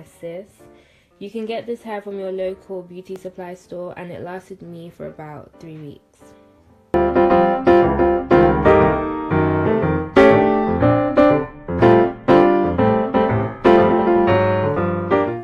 sis. You can get this hair from your local beauty supply store and it lasted me for about 3 weeks.